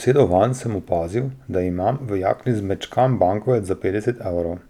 usedel vanj, sem opazil, da imam v jakni zmečkan bankovec za petdeset evrov.